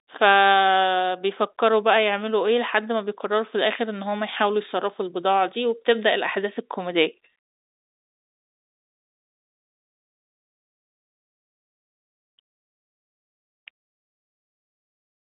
فبيفكروا بقى يعملوا ايه لحد ما بيقرروا في الاخر ان هما يحاولوا يصرفوا البضاعة دي وبتبدأ الاحداث الكوميدية